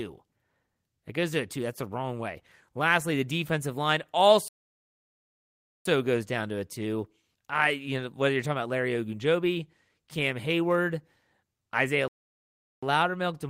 It goes to a two. That's the wrong way. Lastly, the defensive line also goes down to a two. I, you know, whether you're talking about Larry Ogunjobi, Cam Heyward, Isaiah Loudermilk,